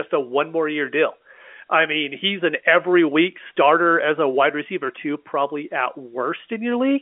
just a one more year deal? I mean, he's an every week starter as a wide receiver, too, probably at worst in your league.